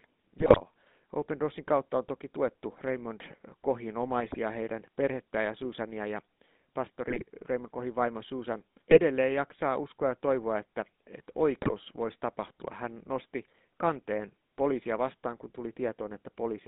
Joo. Open Doorsin kautta on toki tuettu Raymond Kohin omaisia, heidän perhettä ja Susania ja pastori Raymond Kohin vaimo Susan edelleen jaksaa uskoa ja toivoa, että, että oikeus voisi tapahtua. Hän nosti kanteen poliisia vastaan, kun tuli tietoon, että poliisi